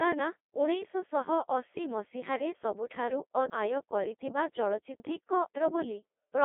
ଦୋସ୍ତାନା' ଉଣେଇଶଶହ ଅଶୀ ମସିହାରେ ସବୁଠାରୁ ଅଧିକ ଆୟ କରିଥିବା ଚଳଚ୍ଚିତ୍ର ବୋଲି